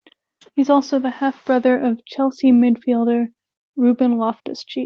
He is also the half-brother of Chelsea midfielder Ruben Loftus-Cheek.